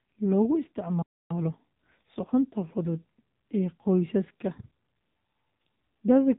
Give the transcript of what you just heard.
loga isticmalo suxunta fudhud iyo qoysaska. Dadka